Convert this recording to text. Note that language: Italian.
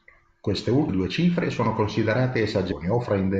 Queste ultime due cifre sono considerate esagerazioni o